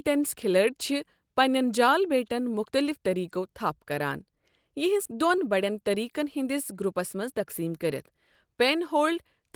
tennis کھلٲڑۍ چھِ پننِٮ۪ن جال بیٹَن مختلف طریقَو تھپ کران، یِہنٛز دوٚن بڑٮ۪ن طریقَن ہِنٛدِس گروپس منٛز تقسیم کٔرِتھ، پین ہولڈ